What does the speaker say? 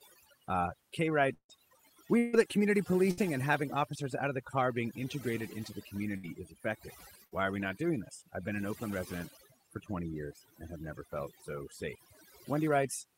Uh, Kay writes, we know that community policing and having officers out of the car being integrated into the community is effective. Why are we not doing this? I've been an Oakland resident for 20 years and have never felt so safe. Wendy writes,